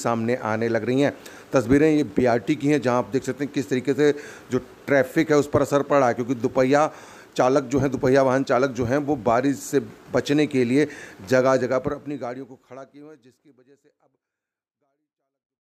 सामने आने लग रही हैं तस्वीरें ये बी की हैं जहाँ आप देख सकते हैं किस तरीके से जो ट्रैफिक है उस पर असर पड़ रहा है क्योंकि दोपहिया चालक जो हैं दोपहिया वाहन चालक जो हैं वो बारिश से बचने के लिए जगह जगह पर अपनी गाड़ियों को खड़ा किए हुए हैं जिसकी वजह से अब गाड़ी चालक जो